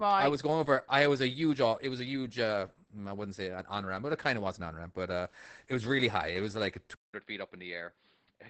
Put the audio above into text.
right. i was going over i was a huge it was a huge uh i wouldn't say an on-ramp but it kind of was an on-ramp but uh it was really high it was like 200 feet up in the air